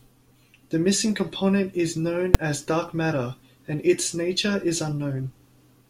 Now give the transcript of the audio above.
The missing component is known as dark matter and its nature is unknown.